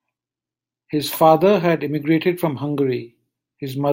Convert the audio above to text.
His father had immigrated from Hungary; his mother